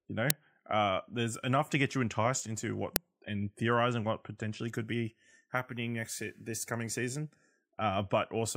You know, uh, there's enough to get you enticed into what and theorizing what potentially could be happening next this coming season. Uh, but also